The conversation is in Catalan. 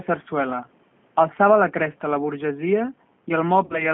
sarsuela, alçava la cresta la burgesia i el moble i el